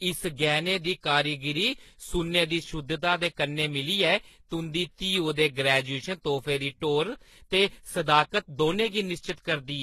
इस गैह्‌ने दी कारीगीरी सुन्ने दी शुद्धता दे कन्नै मिलियै, तुंʼदी धीऊ दे ग्रेजुएशन तोह्फे दी टौह्‌र ते सदाकत दौनें गी निश्चत करदी